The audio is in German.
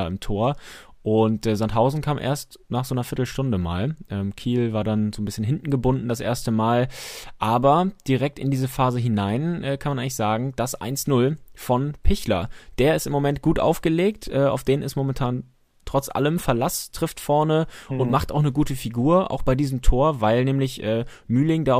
im Tor. Und äh, Sandhausen kam erst nach so einer Viertelstunde mal. Ähm, Kiel war dann so ein bisschen hinten gebunden das erste Mal. Aber direkt in diese Phase hinein äh, kann man eigentlich sagen, das 1-0 von Pichler. Der ist im Moment gut aufgelegt. Äh, auf den ist momentan trotz allem Verlass, trifft vorne mhm. und macht auch eine gute Figur, auch bei diesem Tor, weil nämlich äh, Mühling da